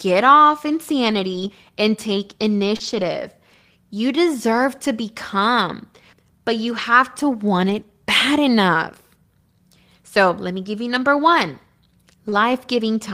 Get off insanity and take initiative. You deserve to become, but you have to want it bad enough. So let me give you number one life giving